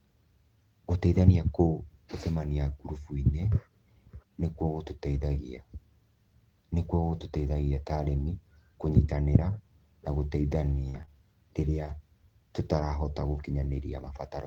gũteithania kũu gũcemania ngurubu-inĩ nĩkuo gũtũteithagia, nĩkuo gũtũteithagia ta arĩmi kũnyitanĩra na gũteithania rĩrĩa tũtarahota gũkinyanĩria mabataro